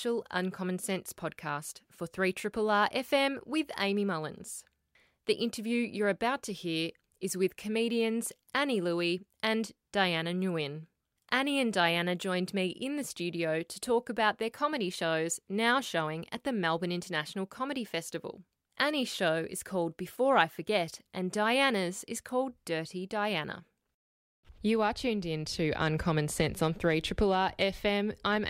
Uncommon Sense podcast for 3RRR FM with Amy Mullins. The interview you're about to hear is with comedians Annie Louie and Diana Nguyen. Annie and Diana joined me in the studio to talk about their comedy shows now showing at the Melbourne International Comedy Festival. Annie's show is called Before I Forget, and Diana's is called Dirty Diana. You are tuned in to Uncommon Sense on 3 R FM. I'm